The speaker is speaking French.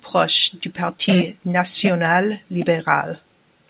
proche du parti national-libéral.